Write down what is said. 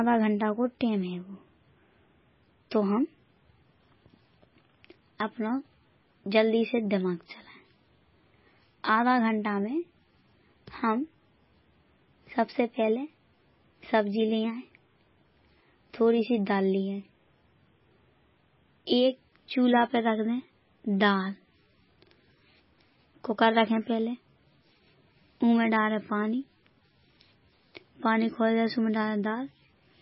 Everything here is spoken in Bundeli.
आधा घंटा को टाइम हैंगो। तो हम अपना जल्दी से दिमाग चलाए। आधा घंटा में हम सबसे पहिले सब्जी ले आए हैं थोड़ी सी दाल ले आए। एक चूल्हा पे रख दे हैं दाल। कुकर रखे पहिले ऊमें डारे पानी। पानी खौल जाए सो ऊमें डारे दाल।